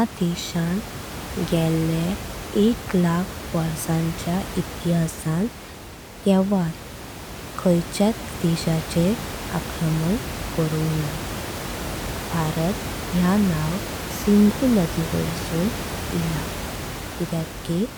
देशान गेल्या एक लाख वर्षाच्य इतिहासान। केवट खयचित देशाचेर आक्रमण करुंक ना। भारत या नाव सिंधु नधी वैर्सून इल्ल किदेक कि